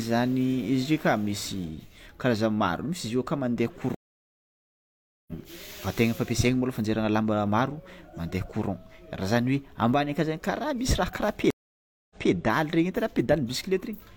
zany izy kay misy karazany maro misy zio aka mandeha courant, tagnana fa tegna fampiasa molo fanjairana lamba, maro mandeha courant zany hoe ambany aka zany kara misy raha kara pedaly regny edy karaha pedaly bisiklety